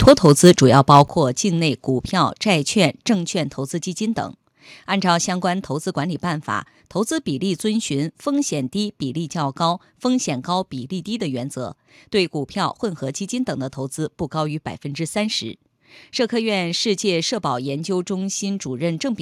托投资主要包括境内股票、债券、证券投资基金等。按照相关投资管理办法，投资比例遵循风险低比例较高、风险高比例低的原则。对股票、混合基金等的投资不高于百分之三十。社科院世界社保研究中心主任郑秉